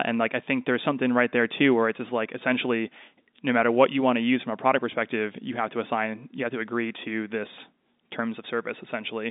and like, I think there's something right there too, where it's just like essentially, no matter what you want to use from a product perspective, you have to assign, you have to agree to this terms of service essentially.